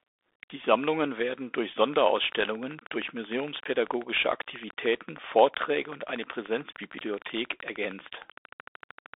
Die Sammlungen werden durch Sonderausstellungen, durch museumspädagogische Aktivitäten, Vorträge und eine Präsenzbibliothek ergänzt.